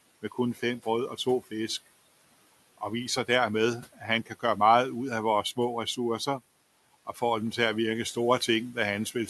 med kun fem brød og to fisk, og viser dermed, at han kan gøre meget ud af vores små ressourcer og får dem til at virke store ting ved hans